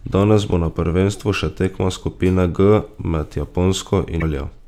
Danes bo na prvenstvu še tekma skupine G med Japonsko in Italijo.